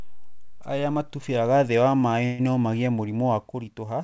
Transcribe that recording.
Arĩa matubĩraga thĩ wa maĩ no magĩe mũrimũ wa kũritũha